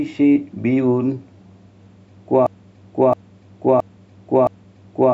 head bee hoon Kuih